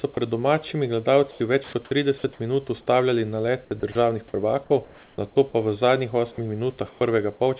so pred domačimi gledalci več kot trideset minut ustavljali nalete državnih prvakov, nato pa v zadnjih osmih minutah prvega